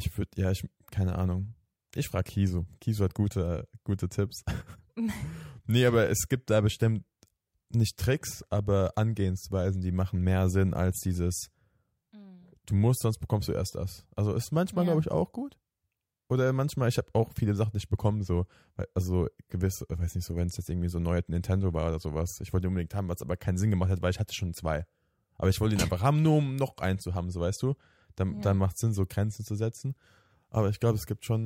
Ich würde, ja, ich, keine Ahnung. Ich frage Kisu. Kisu hat gute, gute Tipps. nee, aber es gibt da bestimmt nicht Tricks, aber Angehensweisen, die machen mehr Sinn als dieses, mhm. du musst, sonst bekommst du erst das. Also ist manchmal, ja. glaube ich, auch gut. Oder manchmal, ich habe auch viele Sachen nicht bekommen, so, also gewisse, äh, weiß nicht, so, wenn es jetzt irgendwie so neu Nintendo war oder sowas. Ich wollte unbedingt haben, was aber keinen Sinn gemacht hat, weil ich hatte schon zwei. Aber ich wollte ihn einfach haben, nur um noch einen zu haben, so weißt du. Dann, ja. dann macht es Sinn, so Grenzen zu setzen. Aber ich glaube, es gibt schon